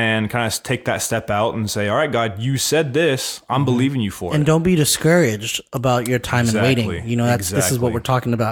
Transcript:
and kind of take that step out and say, All right, God, you said this. I'm mm-hmm. believing you for and it. And don't be discouraged about your time exactly. and waiting. You know, that's exactly. this is what we're talking about,